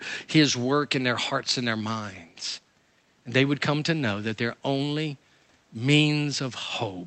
his work in their hearts and their minds. And they would come to know that their only means of hope